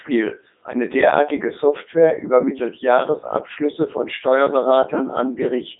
Beispiel: Eine derartige Software übermittelt Jahresabschlüsse von Steuerberatern an Gerichte.